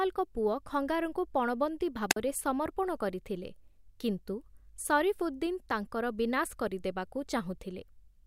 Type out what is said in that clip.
ପୁଅ ଖଙ୍ଗାରଙ୍କୁ ପଣବନ୍ଦୀ ଭାବରେ ସମର୍ପଣ କରିଥିଲେ କିନ୍ତୁ ସରିଫ୍ଉଦ୍‌ଦିନ୍ ତାଙ୍କର ବିନାଶ କରିଦେବାକୁ ଚାହୁଁଥିଲେ ।